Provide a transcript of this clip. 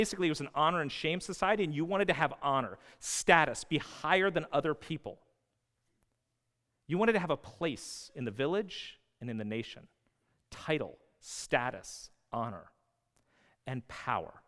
basically was an honor and shame society, and you wanted to have honor, status, be higher than other people. You wanted to have a place in the village and in the nation. Title, status, honor and power.